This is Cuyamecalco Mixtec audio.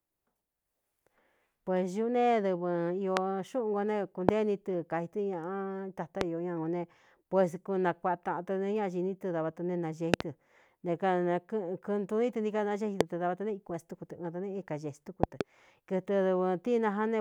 Puēs ñuꞌ ne dɨvɨn īō xúꞌun nko ne kuntée iní tɨ kai tɨ ñaꞌa tatá ió ña ūn ne pues kunakuāꞌa taꞌan tɨ neé ñañiní tɨ dava ta neé nage í tɨ né kanɨkɨ̄ꞌɨntu ní tɨ nií ka naxé itɨ te dava ta nee ikueꞌe túku tɨ ɨn tɨ neé ikaxēe túku tɨ kɨtɨ dɨvɨ̄n tínaján ne